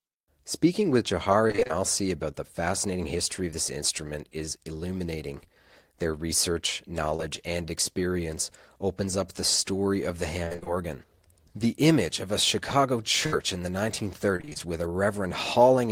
Speaking with Johari and Alcee about the fascinating history of this instrument is illuminating. Their research, knowledge, and experience opens up the story of the Hammond organ. The image of a Chicago church in the 1930s with a reverend hauling